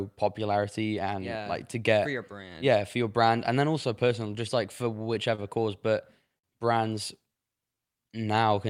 popularity and yeah, like to get for your brand. Yeah, for your brand and then also personal, just like for whichever cause. But brands now can